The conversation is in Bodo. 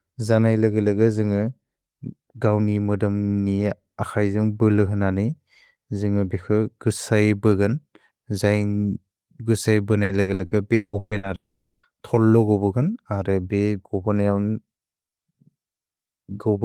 जनै लगलग जुन्ग् गौ नि मोदम् नि अखैजन्ग् बोलु हने, जुन्ग् बेखु गुसै बगन्। जैन् गुसै बनेइ लगलग बिऔ ओपेन् थोलो गो बगन्, अरव् बिऔ गो